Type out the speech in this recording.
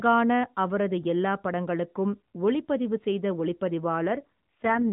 பிறகான அவரது எல்லாப் படங்களுக்கும், ஒளிப்பதிவு செய்த, ஒளிப்பதிவாளர் சாம்